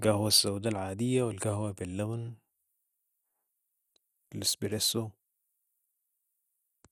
قهوة السودة العادية و القهوة بي اللبن و<espresso>